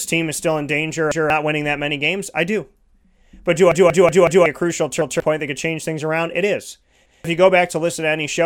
team is still in danger of not winning that many games? I do. But do I think that this could be a crucial turning point that could change things around? It is. So if you go back to listen to any shows